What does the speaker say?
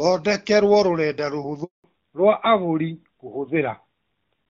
Thondekerwo rũrenda rũhuthũ rwa agũri kũhũthĩra